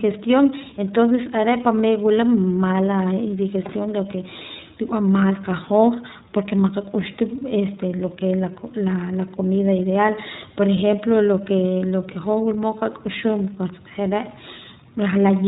indigestión entonces are' ahpa meer wila mala indigestión lo que rib'an mal qahoj porque man qak'ux ta lo que es la comida ideal por ejemplo lo que hoj wula mood qak'uxuum je' re' re' la